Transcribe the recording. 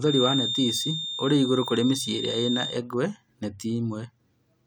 Ũhũthĩri wa neti ici ũrĩ igũrũ kũrĩ mĩciĩ ĩrĩa ĩna engwe neti ĩmwe